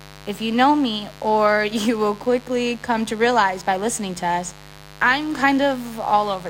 If you know me, or you will quickly come to realize by listening to us, I'm kind of all over